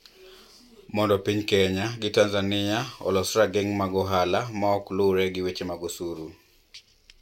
Mondo piny Kenya gi Tanzania olos rageng` mag ohala ma ok luwre gi weche mag osuru